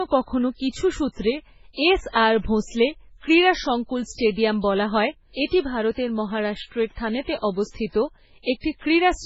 কখনও কিছু সূত্রে এসআর ভোঁসলে ক্রীড়া সংকুল স্টেডিয়াম বলা হয়, এটি ভারতের মহারাষ্ট্রের থানেতে অবস্থিত একটি ক্রীড়া